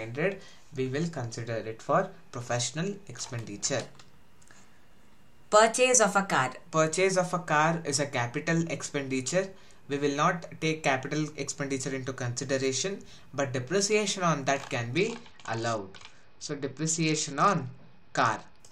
we will consider it for professional expenditure purchase of a car purchase of a car is a capital expenditure we will not take capital expenditure into consideration but depreciation on that can be allowed so depreciation on car